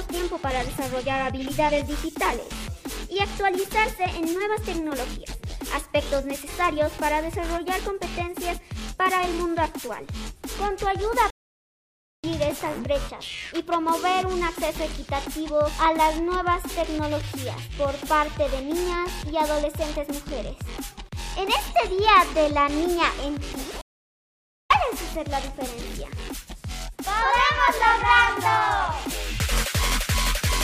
tiempo para desarrollar habilidades digitales y actualizarse en nuevas tecnologías, aspectos necesarios para desarrollar competencias para el mundo actual. Con tu ayuda reducir estas brechas y promover un acceso equitativo a las nuevas tecnologías por parte de niñas y adolescentes mujeres. En este Día de la Niña en ti, puedes hacer la diferencia. ¡Podemos lograrlo!